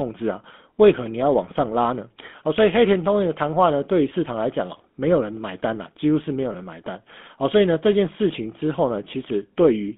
控制啊，为何你要往上拉呢？哦，所以黑田东彦的谈话呢，对于市场来讲哦，没有人买单呐，几乎是没有人买单。哦，所以呢这件事情之后呢，其实对于